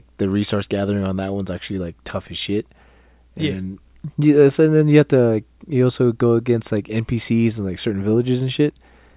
the resource gathering on that one's actually like tough as shit. And yeah. and then you have to like, you also go against like NPCs and like certain villages and shit.